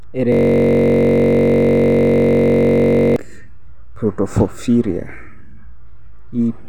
ere protoporphyria